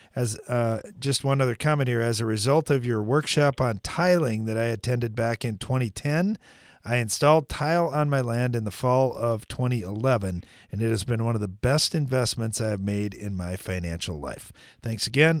As uh, just one other comment here, as a result of your workshop on tiling that I attended back in 2010, I installed tile on my land in the fall of 2011, and it has been one of the best investments I have made in my financial life. Thanks again.